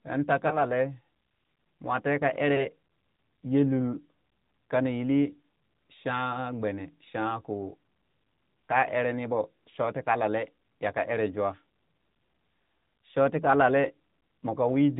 yan ta kalale, moo tee ka ere yee lul kani yilli shangha gbenee shangha koo kaa ere niɓoo shooti kalale yaka ereejwa. Shooti kalale mooka widuu,